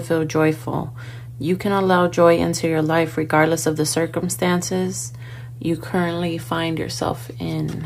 feel joyful. You can allow joy into your life regardless of the circumstances you currently find yourself in.